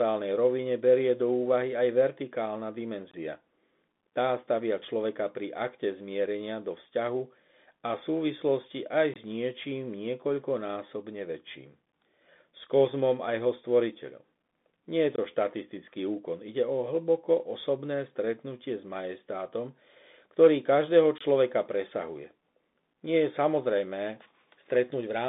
rovine berie do úvahy aj vertikálna dimenzia. Tá stavia človeka pri akte zmierenia do vzťahu a súvislosti aj s niečím niekoľkonásobne väčším. S kozmom aj ho stvoriteľom. Nie je to štatistický úkon, ide o hlboko osobné stretnutie s majestátom, ktorý každého človeka presahuje. Nie je samozrejme, stretnúť v